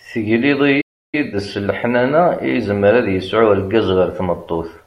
Tegliḍ-iyi-d s leḥnana i yezmer ad yesɛu urgaz ɣer tmeṭṭut.